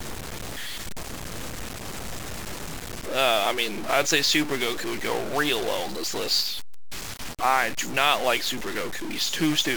Uh, I mean, I'd say Super Goku would go real low on this list. I do not like Super Goku. He's too